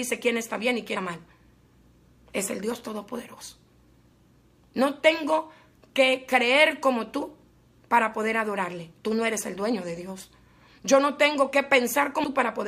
dice quién está bien y quién mal. Es el Dios Todopoderoso. No tengo que creer como tú para poder adorarle. Tú no eres el dueño de Dios. Yo no tengo que pensar como tú para poder